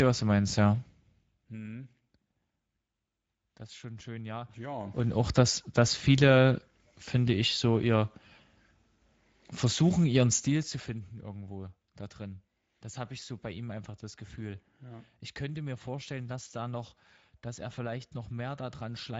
was du meinst, ja. Hm. Das ist schon schön, ja. ja. Und auch, dass, dass viele, finde ich, so ihr versuchen, ihren Stil zu finden irgendwo da drin. Das habe ich so bei ihm einfach das Gefühl. Ja. Ich könnte mir vorstellen, dass da noch, dass er vielleicht noch mehr daran